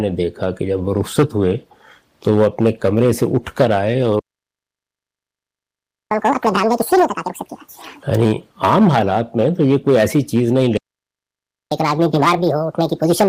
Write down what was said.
देखा कि जब वो रुख्सत हुए तो वो अपने कमरे से उठ कर आए और उनको अपने बरामदे की सीढ़ियों तक आके रुखसत किया यानी आम हालात में तो ये कोई ऐसी चीज़ नहीं लेकिन आदमी बीमार भी हो उठने की पोजीशन में भी ना